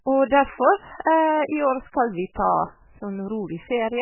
Og derfor, i år skal vi ta sånn rolig ferie.